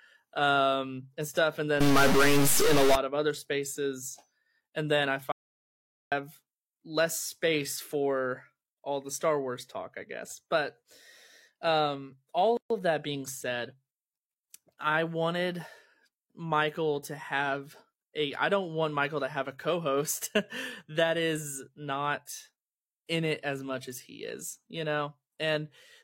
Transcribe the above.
um, and stuff. And then my brain's in a lot of other spaces. And then I find have less space for all the Star Wars talk, I guess. But um, all of that being said, I wanted Michael to have a I don't want Michael to have a co-host that is not in it as much as he is, you know? And